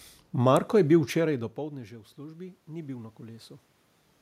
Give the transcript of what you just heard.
Marko je bil včeraj dopoldne že v službi, ni bil na kolesu.